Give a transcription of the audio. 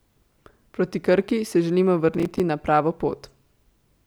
Proti Krki se želimo vrniti na pravo pot.